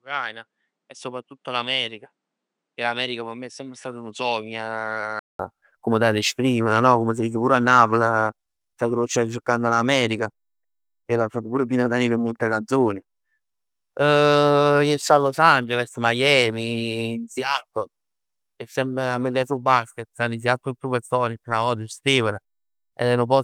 l'Ucraina e soprattutto l'America e 'a America p' me è semp stat nu sogn. Come da esprimere no? Comm s' dice pur 'a Napl, staje cercann l'America. E l'ha cantato pure Pino Daniele in molte canzoni. Jess a Los Ageles, Miami, Seattle. A me m' piace 'o basket, c' stevn 'e Seattle Supersonics, 'na vot. È nu post